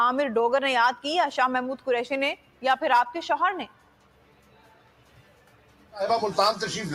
आमिर डोगर ने याद की या शाह महमूद कुरैशी ने या फिर आपके शोहर ने साहिबा मुल्तान तशरीफ तो